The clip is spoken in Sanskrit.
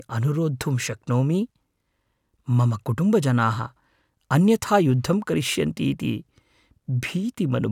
अनुरोद्धुं शक्नोमि? मम कुटुम्बजनाः अन्यथा युद्धं करिष्यन्ति इति भीतिमनुभवामि।